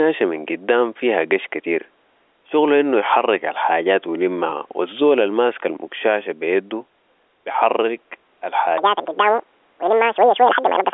من قدام فيها قش كتير شغلو انو يحرك الحاجات ويلمها. والزول الماسك المقشاشه بي يده بحرك الحاجات القدامو و يلمها شويه شويه لحدي ما ينضاف